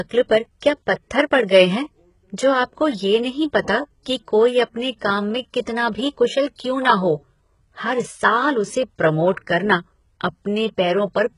अक्ल पर क्या पत्थर पड़ गए हैं जो आपको ये नहीं पता कि कोई अपने काम में कितना भी कुशल क्यों न हो, हर साल उसे प्रमोट करना अपने पैरों पर